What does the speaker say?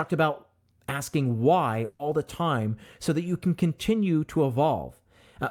talked about asking why all the time so that you can continue to evolve. Uh,